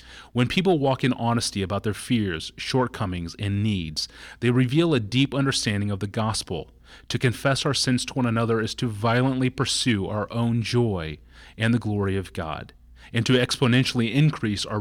When people walk in honesty about their fears, shortcomings, and needs, they reveal a deep understanding of the gospel. To confess our sins to one another is to violently pursue our own joy and the glory of God and to exponentially increase our